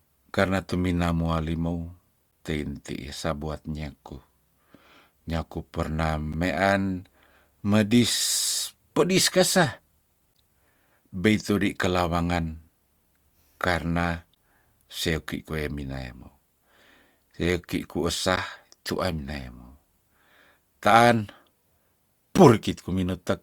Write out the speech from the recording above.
karna tumina moalimou teitiih sabuat nyaku nyaku pernah mean medis pedis kasah beitudi kelawangan karna seoki kwe minayamou seoki kusa tua minayamou taan puriki tukuminutek